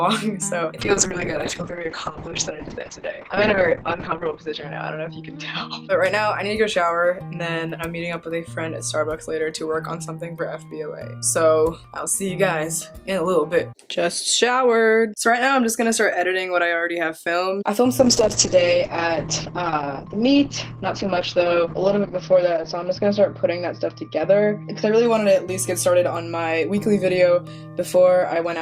long. So it feels really good. I feel very accomplished that I did that today. I'm in a very uncomfortable position right now. I don't know if you can tell. But right now, I need to go shower and then I'm meeting up with a friend at Starbucks later to work on something for FBLA. So I'll see you guys in a little bit. Just shower forward. So right now I'm just gonna start editing what I already have filmed. I filmed some stuff today at uh, the meet, not too much though, a little bit before that. So I'm just gonna start putting that stuff together because I really wanted to at least get started on my weekly video before I went